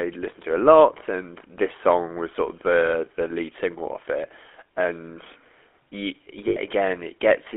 listened to a lot, and this song was sort of the the lead single off it, and you, yet again it gets